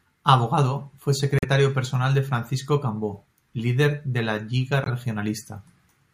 Abogado, fue secretario personal de Francisco Cambó, líder de la Lliga Regionalista.